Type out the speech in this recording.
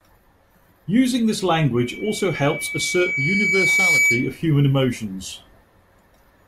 Using this language also helps assert the universality of human emotions.